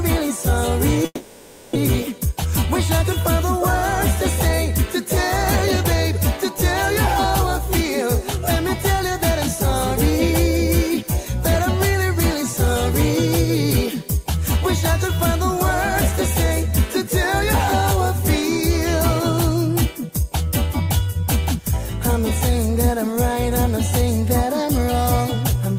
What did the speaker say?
really sorry. Wish I could find the words to say to tell.